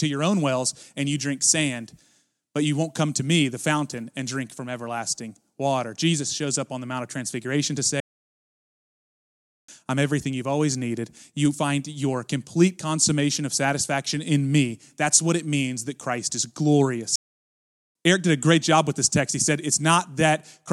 to your own wells and you drink sand, but you won't come to me, the fountain, and drink from everlasting water. Jesus shows up on the Mount of Transfiguration to say, I'm everything you've always needed. You find your complete consummation of satisfaction in me. That's what it means that Christ is glorious. Eric did a great job with this text. He said, It's not that